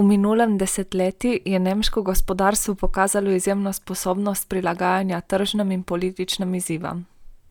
minulem desetletju je nemško gospodarstvo pokazalo izjemno sposobnost prilagajanja tržnim in političnim izzivom.